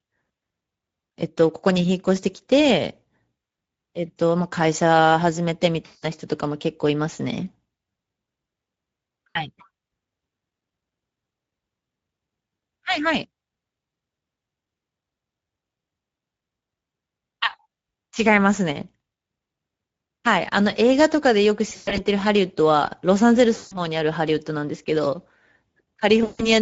えっと、ここに引っ越してきて、えっと、まあ、会社始めてみたな人とかも結構いますね。はい。はいはい。違いますね。はい。あの、映画とかでよく知られてるハリウッドは、ロサンゼルス方にあるハリウッドなんですけど、カリフニア